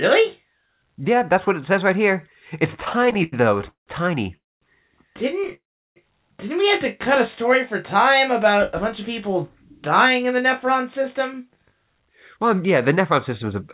really? Yeah, that's what it says right here. It's tiny though. It's tiny. Didn't didn't we have to cut a story for time about a bunch of people dying in the Nephron system? Well, yeah, the Nephron system is a,